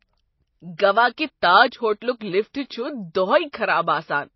گوا کہ تاج ہوٹلُک لفٹ چھُ دۄہے خراب آسان۔